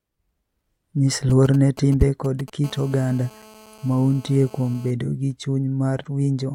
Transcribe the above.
Nyis luor ne timbe koda kit oganda ma untie kuom bedo gi chuny mar winjo